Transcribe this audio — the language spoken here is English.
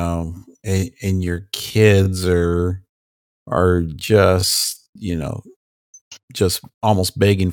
um, uh, and, and your kids are are just you know just almost begging